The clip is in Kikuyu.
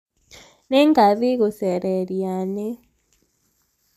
nĩngathĩĩ gũcera irianĩ